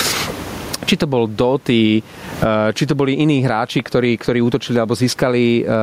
či to bol Doty, eh, či to boli iní hráči, ktorí, ktorí útočili alebo získali uh, eh,